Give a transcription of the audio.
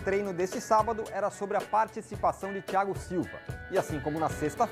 treino deste sábado era sobre a participação de Thiago Silva, e assim como na sexta-feira,